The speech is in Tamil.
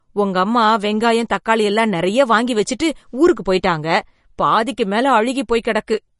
உங்கம்மா வெங்காயம், தக்காளி எல்லாம் நெறைய வாங்கி வெச்சுட்டு, ஊருக்கு போய்ட்டாங்க... பாதிக்கு மேல அழுகிப் போய் கெடக்கு...